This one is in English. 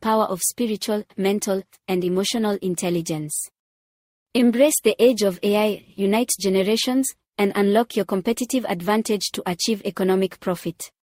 power of spiritual, mental, and emotional intelligence. Embrace the age of AI, unite generations, and unlock your competitive advantage to achieve economic profit.